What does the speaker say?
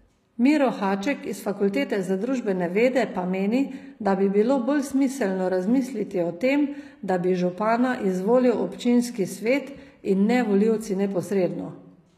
Miro Haček iz Fakultete za družbene vede pa meni, da bi bilo bolj smiselno razmisliti o tem, da bi župana izvolil občinski svet in ne volivci neposredno.